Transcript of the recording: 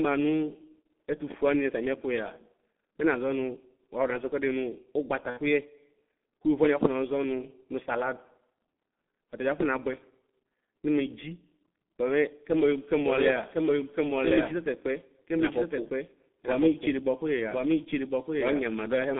manʋ etʋfʋɛ wani atami ɛkʋyɛa mɛ nazɔ nʋ wakɔnazɔ ɛkʋɛdi nʋ ʋgbata kʋyɛ kʋ yovo wani afɔnazɔ nʋ salade ɔtabi afɔnabʋɛ nimedzi bʋamɛ kɛme bɛmɔlɛa kemedzi tatɛkʋɛ ɛnafɔkʋ bʋamʋ itsede bʋakʋ ya yɔ nyamadʋɛ akɛmatɛ